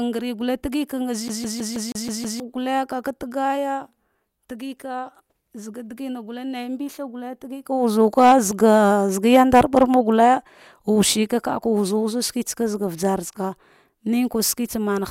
zahngare tsaka zeghegute vaka tagaya, tagika zaga digina gale kaka tagaya za tigika numbetsa gule tigika wuzuka zuga bandarmbarma gule sushirka ka wuzu wuza zaga vjartsaka, ne kwa shinki tha